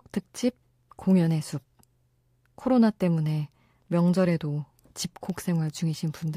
특집 공연의 숲. 코로나 때문에 명절에도 집콕 생활 중이신 분들을